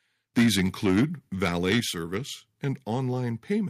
These include valet service and online payments